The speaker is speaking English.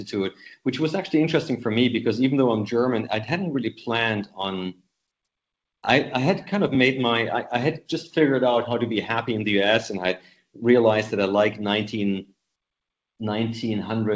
Institute, which was actually interesting for me because even though I'm German, I hadn't really planned on. I, I had kind of made my. I, I, had just figured out how to be happy in the U.S. and I realized that I like 19, 1900